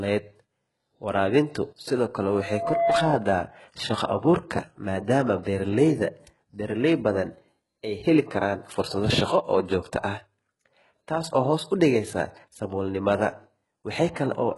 nololeed. Waraabintu sidoo kale waxay kor u qaadaa shaqo abuurka maadaama beeraley badan ay heli karaan fursado shaqo oo joogto ah, taas oo hoos u dhigaysa saboolnimada. Waxaa kale oo